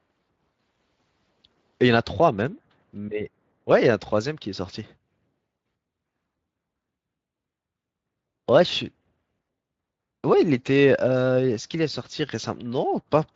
il y en a trois même mais ouais il y a un troisième qui est sorti Ouais, je, Ouais, il était. euh, est-ce qu'il est sorti récemment? Non, pas,